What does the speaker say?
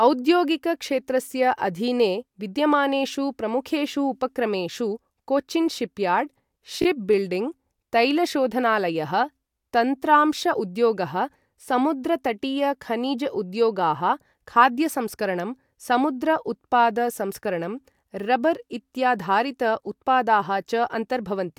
औद्योगिकक्षेत्रस्य अधीने विद्यमानेषु प्रमुखेषु उपक्रमेषु कोचिन् शिपयार्ड्, शिप् बिल्डिङ्, तैलशोधनालयः, तन्त्रांश उद्योगः, समुद्रतटीय खनिज उद्योगाः, खाद्य संस्करणं, समुद्र उत्पाद संस्करणं, रबर् इत्याधारित उत्पादाः च अन्तर्भवन्ति।